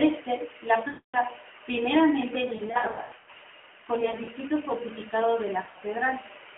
este la plaza primeramente lindaba con el distrito fortificado de la catedral.